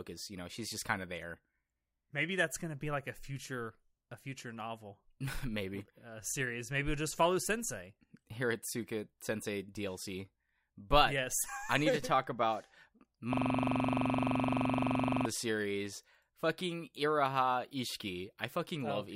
focus. You know, she's just kind of there. Maybe that's gonna be like a future, a future novel. Maybe A uh, series. Maybe we'll just follow Sensei. Hiratsuka Sensei DLC. But yes, I need to talk about my the series, fucking Iroha Isshiki. I fucking oh, love oh,